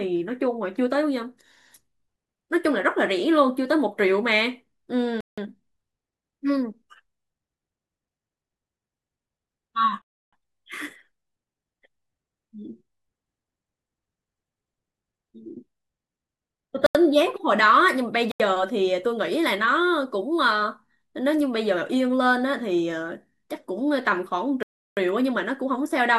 thì nói chung là chưa tới bao nhiêu. nói chung là rất là rẻ luôn chưa tới một triệu mà ừ Ừ. À. tôi tính giá của hồi đó nhưng mà bây giờ thì tôi nghĩ là nó cũng ờ, nó nhưng bây giờ yên lên á thì ờ, chắc cũng tầm khoảng một triệu á nhưng mà nó cũng không sao đâu